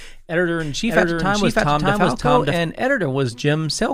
Editor in chief at the time was Tom DeFalco, and editor was Jim Salicrup.